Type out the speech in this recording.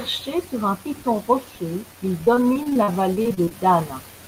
Perché sur un piton rocheux, il domine la vallée de Dana.